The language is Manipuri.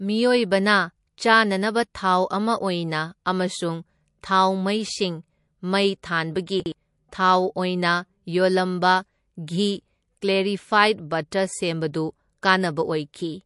ꯃꯤꯑꯣꯏꯕꯅ ꯆꯥꯅꯅꯕ ꯊꯥꯎ ꯑꯃ ꯑꯣꯏꯅ ꯑꯃꯁꯨꯡ ꯊꯥꯎꯃꯩꯁꯤꯡ ꯃꯩ ꯊꯥꯟꯕꯒꯤ ꯊꯥꯎ ꯑꯣꯏꯅ ꯌꯣꯜꯂꯝꯕ ꯘꯤ ꯀ꯭ꯂꯦꯔꯤꯐꯥꯏꯗ ꯕꯠꯇꯔ ꯁꯦꯝꯕꯗꯨ ꯀꯥꯟꯅꯕ ꯑꯣꯏꯈꯤ꯫